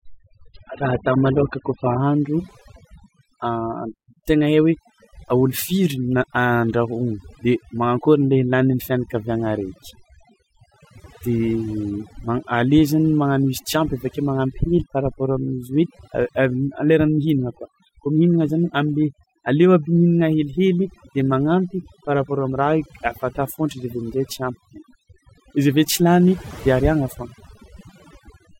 Raha ata malôhaka kaofa hahandro tegna hay hoe ôlo firy na- andrahôgno de manakôry le lanin'ny fianakaviàgna araiky de ma- ale zany magnano izy tsy ampy avy ake manampy hely par rapport amin'izy hoe am'leran'ny mihinagna koa, kôa mihinagna zany am'le aleo aby mihinagna helihely de magnampy par rapport am'raha hoe k- afa tafahotry izy avy eo amin-jay tsy ampy de izy avy eo tsy lany de ariagna foagna.